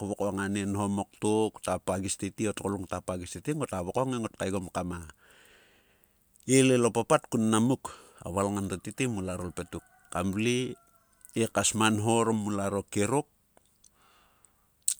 kvokong ane nhomtok to ta pagis tete, o tgoluk ngta pagis tete ngoa vokong he ngot kaegom kama, elel o papat kun mnam muk a volngan to tete mularo lpetuk. Kam vle he ka sma nho orom mularo kerok,